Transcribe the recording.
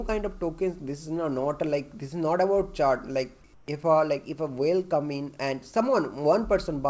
kind of tokens this is not, not like this is not about chart like if a like if a whale come in and someone one person